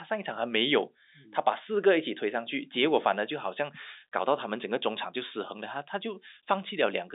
上一场还没有，他把四个一起推上去，结果反而就好像搞到他们整个中场就失衡了，他他就放弃了两